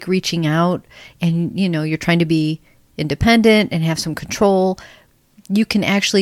reaching out and, you know, you're trying to be independent and have some control. You can actually